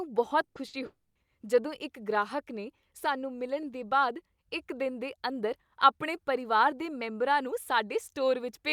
ਬਹੁਤ ਖੁਸ਼ੀ ਜਦੋਂ ਇੱਕ ਗ੍ਰਾਹਕ ਨੇ ਸਾਨੂੰ ਮਿਲਣ ਦੇ ਬਾਅਦ ਇੱਕ ਦਿਨ ਦੇ ਅੰਦਰ ਆਪਣੇ ਪਰਿਵਾਰ ਦੇ ਮੈਂਬਰਾਂ ਨੂੰ ਸਾਡੇ ਸਟੋਰ ਵਿੱਚ